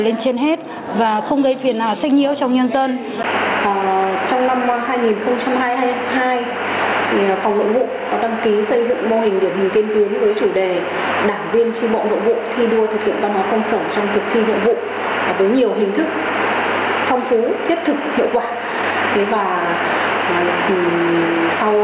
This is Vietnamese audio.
lên trên hết và không gây phiền hà sách nhiễu trong nhân dân. Ờ, trong năm 2022 ờ, thì ờ, phòng nội vụ có đăng ký xây dựng mô hình điển hình tiên tiến với chủ đề đảng viên tri bộ nội vụ thi đua thực hiện văn hóa công sở trong thực thi nhiệm vụ với nhiều hình thức phong phú, thiết thực, hiệu quả. Thế và sau